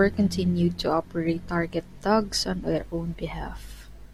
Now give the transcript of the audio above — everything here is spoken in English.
continued to operate target tugs on their own behalf.